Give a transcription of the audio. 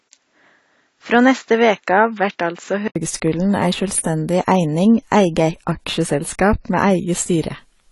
Frå neste veke av vert altså høgskulen ei sjølvstendig eining, eige aksjeselskap med eige styre.